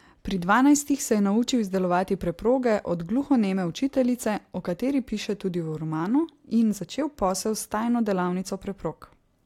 Pri dvanajstih se je naučil izdelovati preproge od gluhoneme učiteljice, o kateri piše tudi v romanu, in začel posel s tajno delavnico preprog.